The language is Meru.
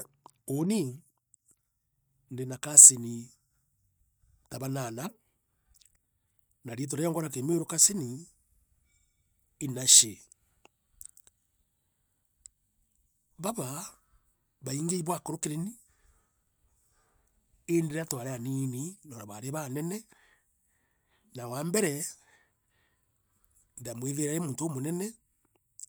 uuni, ndina cousin ta banaana, na riitwa rioongwa ria kimiiru cousin, ii nashe. Babaa, baingi ibo akuru kiri ni, indi riria twaari aniini, na baari baanene na waambere, ndaamwithiire ai muntu uumunene,